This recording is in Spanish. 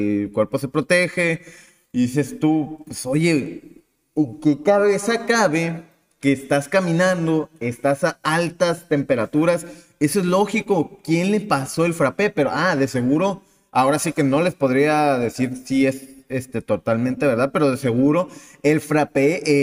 cuerpo se protege y dices tú, pues oye, qué cabeza cabe que estás caminando, estás a altas temperaturas? Eso es lógico, ¿quién le pasó el frappé? Pero, ah, de seguro, ahora sí que no les podría decir si es este, totalmente verdad, pero de seguro el frappé